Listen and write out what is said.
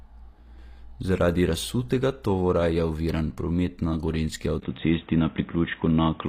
Zaradi razsutega tovora je oviran promet na gorenjski avtocesti na priključku Naklo